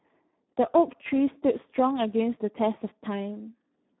the oak tree stood strong against the test of time